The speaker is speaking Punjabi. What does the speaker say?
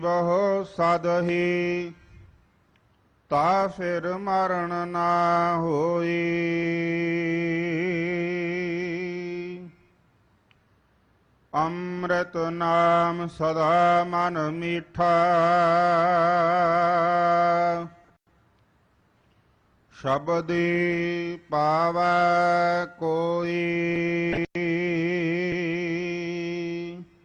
ਸਦਹੀ ਤਾ ਫਿਰ ਮਰਨ ਨਾ ਹੋਈ ਅੰਮ੍ਰਿਤ ਨਾਮ ਸਦਾ ਮਨ ਮੀਠਾ ਸ਼ਬਦੀ ਪਾਵੈ ਕੋਈ